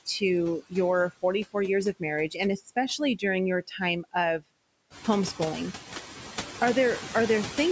to your 44 years of marriage and especially during your time of homeschooling, are there are there things